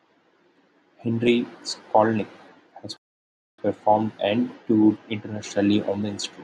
Henry Skolnick has performed and toured internationally on the instrument.